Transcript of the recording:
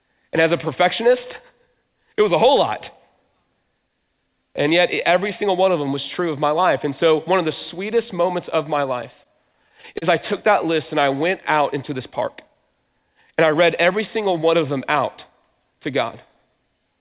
And as a perfectionist, it was a whole lot. And yet, every single one of them was true of my life. And so, one of the sweetest moments of my life is I took that list and I went out into this park and I read every single one of them out to God.